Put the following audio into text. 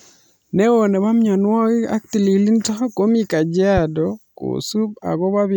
Neo nebo mnyenwokik ak tililindo komi Kajiado kosub akopo